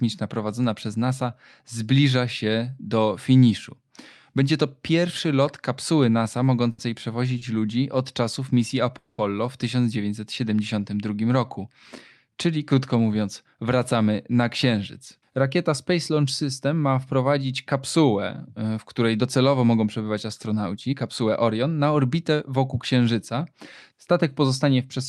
kosmiczna prowadzona przez NASA, zbliża się do finiszu. Będzie to pierwszy lot kapsuły NASA mogącej przewozić ludzi od czasów misji Apollo w 1972 roku. Czyli krótko mówiąc, wracamy na Księżyc. Rakieta Space Launch System ma wprowadzić kapsułę, e, w której docelowo mogą przebywać astronauci, kapsułę Orion, na orbitę wokół Księżyca. Statek pozostanie w przestrzeni